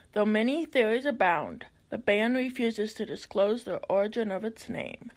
Though many theories abound, the band refuses to disclose the origin of its name.